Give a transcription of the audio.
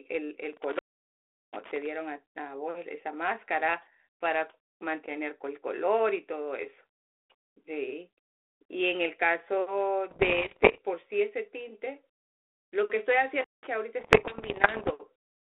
el, el dieron a, a vos esa máscara para mantener co- el color y todo eso. Sí. Y en el caso de este, por sí ese tinte, lo que estoy haciendo que ahorita estoy combinando